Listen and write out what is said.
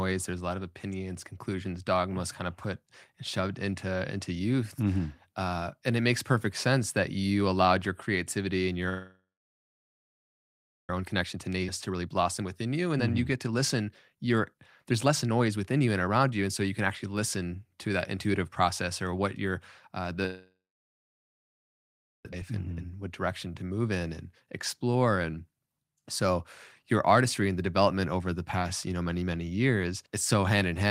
noise, there's a lot of opinions, conclusions, dogmas kind of put and shoved into into youth. Mm-hmm. Uh, and it makes perfect sense that you allowed your creativity and your own connection to nature to really blossom within you. And then mm. you mm-hmm. get to listen. Your there's less noise within you and around you, and so you can actually listen to that intuitive process or what your uh, the the life and, and mm-hmm. what direction to move in and explore and so your artistry and the development over the past, you know, many, many years, it's so hand in hand.